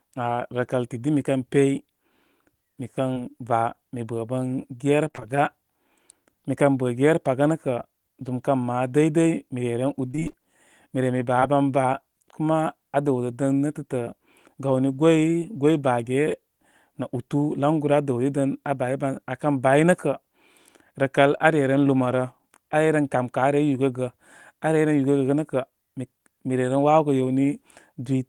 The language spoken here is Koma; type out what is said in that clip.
Ghaā rəkal didi mi kəi pey, mi kən va mi bə' bər gera paga. Mikər bə i gera paaranə kə'. Zum kən māa ləy dəy mi reren ude. Mi re mi baban baa kuma aa dəw də dən netətə gawni gway, gwəy bane nə ubartubarl anguru aa dəw didən aa bayban. Aa kən bay nə kə rəkal are ren lumarə. Arey ren kamkə arey ren yugəgə. Arey ren yugəgə nə kə' mi, mi re ren wawogə gewni dwitə